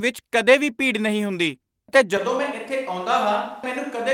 ਵਿੱਚ ਕਦੇ ਵੀ ਭੀੜ ਨਹੀਂ ਹੁੰਦੀ ਅਤੇ ਜਦੋਂ ਮੈਂ ਇੱਥੇ ਆਉਂਦਾ ਹਾਂ ਮੈਨੂੰ ਕਦੇ ਵੀ ਆਪਣੀ